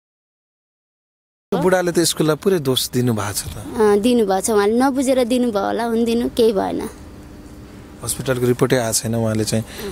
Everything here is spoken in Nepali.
बुढाले त स्कुललाई पुरै दोष दिनुभएको छ दिनुभएको छ उहाँले नबुझेर दिनुभयो होला हुन्दिनु केही भएन हस्पिटलको रिपोर्टै आएको छैन उहाँले चाहिँ